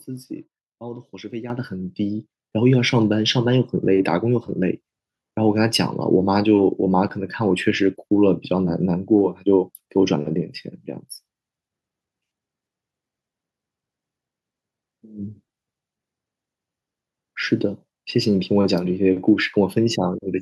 自己把我的伙食费压得很低，然后又要上班，上班又很累，打工又很累。然后我跟她讲了，我妈就我妈可能看我确实哭了，比较难难过，她就给我转了点钱，这样子。嗯，是的，谢谢你听我讲这些故事，跟我分享你的